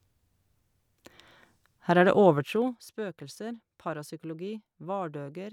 Her er det overtro, spøkelser, parapsykologi, vardøger,